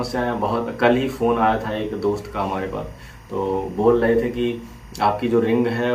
समस्याएं बहुत कल ही फ़ोन आया था एक दोस्त का हमारे पास तो बोल रहे थे कि आपकी जो रिंग है